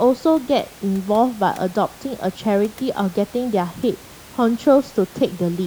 also get involve by adopting a charity or getting their head honchos to take the